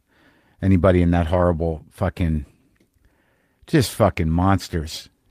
anybody in that horrible fucking just fucking monsters.